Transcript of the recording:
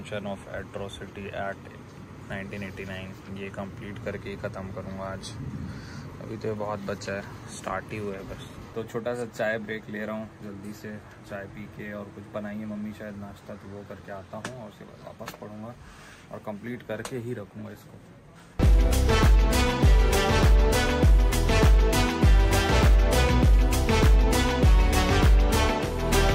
of atrocity act 1989 ये complete करके ही ख़त्म करूँगा आज अभी तो बहुत बच्चा है स्टार्ट ही हुआ है बस तो छोटा सा चाय ब्रेक ले रहा हूँ जल्दी से चाय पी के और कुछ बनाइए मम्मी शायद नाश्ता तो वो करके आता हूँ और उसके बाद वापस पढ़ूँगा और कंप्लीट करके ही रखूँगा इसको